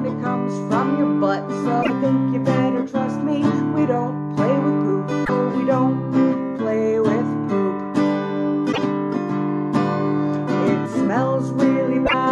it comes from your butt. So I think you better trust me. We don't play with poop. Oh, we don't play with poop. It smells really bad